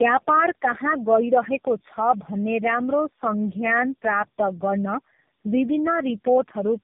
व्यापार कहाँ गइरहेको छ भन्ने राम्रो संज्ञान प्राप्त गर्न विभिन्न रिपोर्टहरू